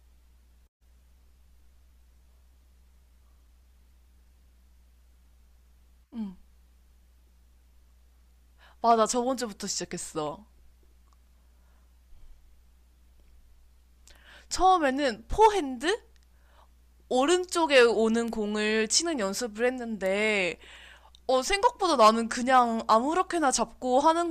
맞아, 저번 주부터 시작했어. 처음에는 포핸드? 오른쪽에 오는 공을 치는 연습을 했는데 어, 생각보다 나는 그냥 아무렇게나 잡고 하는